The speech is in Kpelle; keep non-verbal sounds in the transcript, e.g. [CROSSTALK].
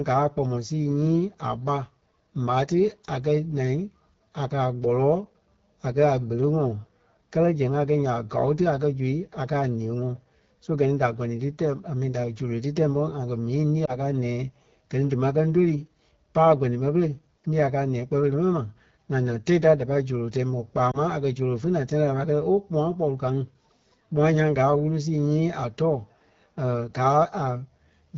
gaa a kpɔmɔ sii nyii a ɓa. M̀á ti a kɛ̀ naa a kàa a gbɔlɔ́ɔ a kɛ̀ a kpele ŋɔɔ kɛlɛ zɛŋ a kɛ̀ nya ɓa gao ti a kɛ́ zui a kɛ a ǹîyeŋɔɔ. So gɛ ni da gɔni tɛ̀ a mi da zolo ti tɛɛ ḿbɔ ŋa kɛ̀ mii ńii kɛ̀ a nɛ̃ɛ. Gɛ ni dí máŋ kɛ ńdoli pa i a gɔni ɓɛ́ pere ńii a kɛ̀ a nɛ̃ɛ kpɛɛ fêi lé mɛni ma, ŋa lí naa tãi da da pai zolo tɛɛ ḿbɔ kpaa máŋ a kɛ̀ zolo fé naa tãi da kɛi díyɛ ooo gbuâ kpɔlu ka ŋí. Gbuâ nyaŋ gaa a wúru sii nyii a tɔɔ [HESITATION] gaa a